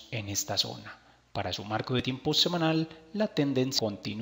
en esta zona. Para su marco de tiempo semanal la tendencia continúa